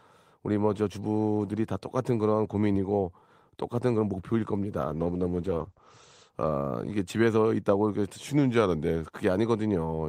우리 뭐 저 주부들이 다 똑같은 그런 고민이고 똑같은 그런 목표일 겁니다. 너무너무 저 아, 이게 집에서 있다고 이렇게 쉬는 줄 알았는데 그게 아니거든요.